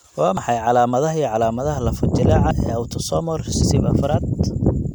Waa maxay calamadaha iyo calaamadaha lafo-jileeca ee autosomal recessive afraad?